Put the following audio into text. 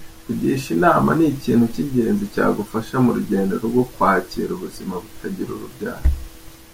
Kugisha inama ni ikintu cy’ingenzi cyagufasha mu rugendo rwo kwakira ubuzima butagira urubyaro.